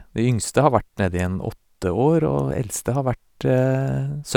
De yngste har vært nede i en åtte år og eldste har vært